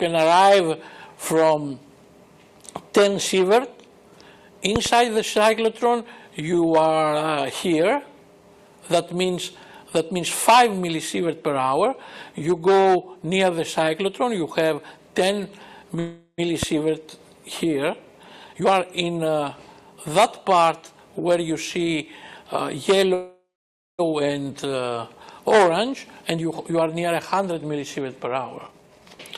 can arrive from 10 sievert. Inside the cyclotron, you are uh, here. That means that means 5 millisievert per hour. You go near the cyclotron, you have 10 millisievert here, you are in uh, that part where you see uh, yellow and uh, orange, and you, you are near 100 millisievert per hour.